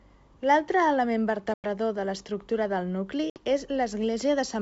L'altre element vertebrador de l'estructura del nucli és l'església de Sant